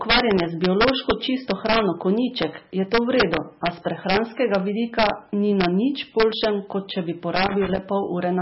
ukvarjanje z biološko čisto hrano konjiček, je to v redu, a s prehranskega vidika ni na nič boljšem, kot če bi porabil le pol ure